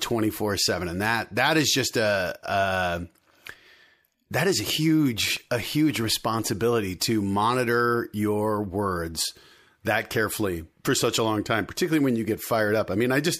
24 7. And that, that is just a, a that is a huge a huge responsibility to monitor your words that carefully for such a long time particularly when you get fired up i mean i just